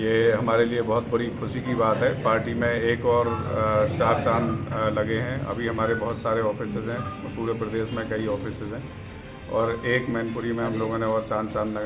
ये हमारे लिए बहुत बड़ी खुशी की बात है पार्टी में एक और चार चांद लगे हैं अभी हमारे बहुत सारे ऑफिस हैं पूरे प्रदेश में कई ऑफिस हैं और एक मैनपुरी में हम लोगों ने और चांद चांद